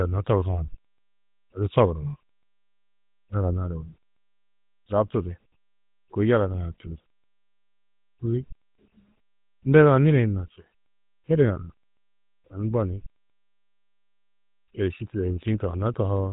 yidannó togusã, odu soburu ni zaga nadoo ni, zabtudunu kôi yala nurã, hôi ndedã nirĩ na či, tiri aã, tani mbo ni êriski tidedi êriski-ĩ tohunó tohoo,